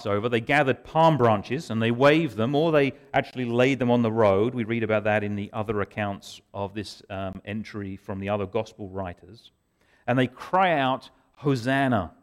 They gathered palm branches and they waved them, or they actually laid them on the road. We read about that in the other accounts of this um, entry from the other gospel writers. And they cry out, Hosanna.